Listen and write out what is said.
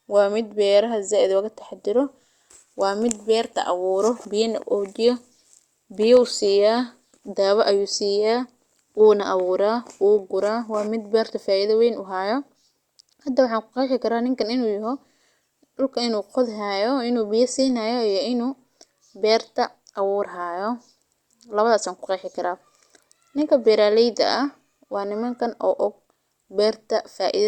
qalinayo ,waa mid berto aburo oo zaid oga taxadaro, biyo siyo ,ona aburo ,dawo siyo wuu guraa, waa mid beeerto faido weyn u hayo, inta waxan ku qexii karaa ninkan inu yahay ,dhulka inu qodayo, inu biyo sin hayo ,iyo inu berta aburi hayo labadas ayan ku qiyasi karaa. Ninka beeraleyda ah waa nin oo og beerta faidada